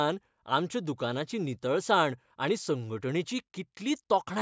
आमच्या दुकानाची नितळसाण आनी संघटणेची कितली तोखणाय